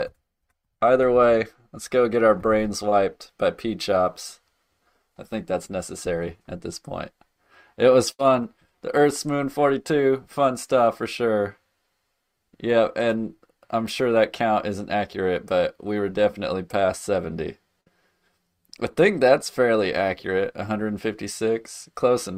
Either way, let's go get our brains wiped by P Chops. I think that's necessary at this point. It was fun. The Earth's Moon 42, fun stuff for sure. Yeah, and I'm sure that count isn't accurate, but we were definitely past 70. I think that's fairly accurate. 156. Close